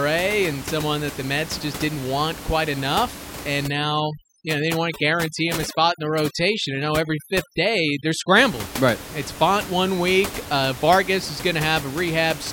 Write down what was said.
ERA and someone that the Mets just didn't want quite enough. And now you know, they didn't want to guarantee him a spot in the rotation. And now every fifth day they're scrambling. Right. It's Font one week. Uh, Vargas is going to have a rehab